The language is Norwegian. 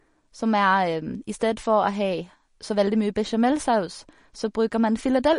som er I stedet for å ha så veldig mye bechamelsaus, så bruker man